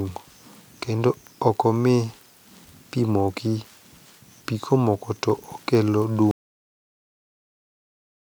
tung' kendo okomi pi moki pi komoko to okelo dum